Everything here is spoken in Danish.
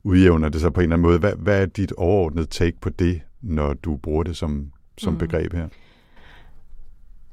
udjævner det sig på en eller anden måde. Hvad, hvad er dit overordnede take på det, når du bruger det som, som mm. begreb her?